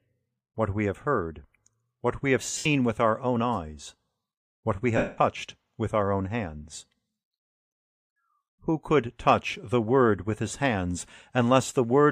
what we have heard, what we have seen with our own eyes, what we have touched with our own hands. Who could touch the Word with his hands unless the Word